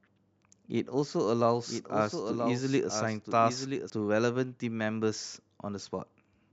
it also allows us to easily assign task to relevant team members on the spot